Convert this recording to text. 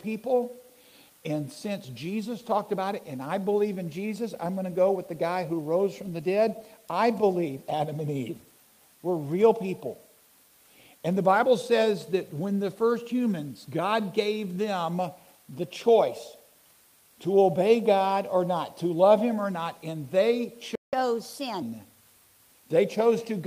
people. And since Jesus talked about it, and I believe in Jesus, I'm going to go with the guy who rose from the dead. I believe Adam and Eve were real people. And the Bible says that when the first humans, God gave them the choice to obey God or not, to love Him or not, and they chose sin. They chose to